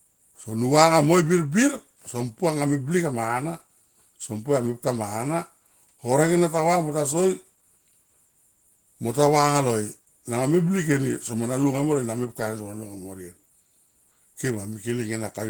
son nu va nga moi birbir son pu anga meblik a manga, son pu a mepka manga na ku horek en ta va mo ta soi mo ta va nga loi nanga meblik eni somo na lunga morien na mepka ni sona lunga morien kema mikiling ena kaimui